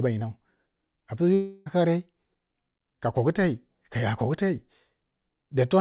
wu banyina a psiu yo kakari yei, ka kogu tei kaya kogu tei, der to